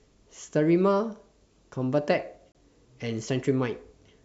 Sterimar Convatec and Cetrimide